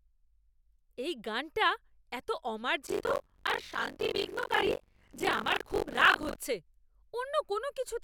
এই গানটা এত অমার্জিত আর শান্তি বিঘ্নকারী যে আমার খুব রাগ হচ্ছে। অন্য কোনও কিছুতেই